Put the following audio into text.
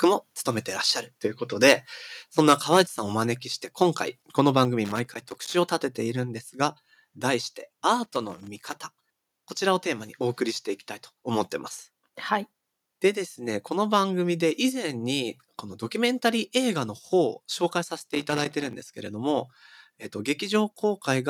も務めていらっしゃるということで、そんな川内さんをお招きして今回この番組毎回特集を立てているんですが、題してアートの見方こちらをテーマにお送りしていきたいと思ってます。はい。でですね、この番組で以前に、このドキュメンタリー映画の方を紹介させていただいてるんですけれども、えっと、劇場公開